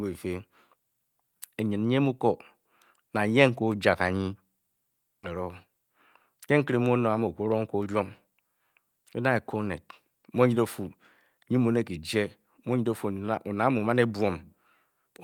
byifi enyin nyi e-mu ke nang yee ke o-je eroo ke nkere onet amu o-ku o-rong ng ke onwon. o-da ng eko onet mu mu ne kyije ne nyi, mu o-nyit o-fu, onet a mu a-man ebwom